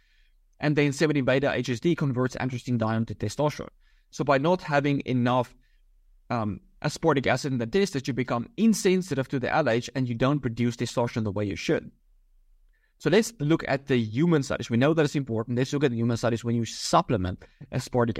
And then 70 beta HSD converts androstenedione to testosterone. So by not having enough um, aspartic acid in the taste that you become insensitive to the LH and you don't produce distortion the way you should. So let's look at the human studies. We know that it's important. Let's look at the human studies when you supplement aspartic